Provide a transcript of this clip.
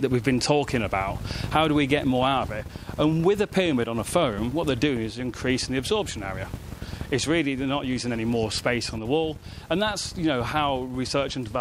that we've been talking about, how do we get more out of it? And with a pyramid on a phone, what they're doing is increasing the absorption area it's really they're not using any more space on the wall and that's you know how research and